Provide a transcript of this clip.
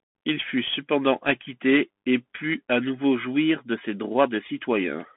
Il fut cependant acquitté et put à nouveau jouir de ses droits de citoyen.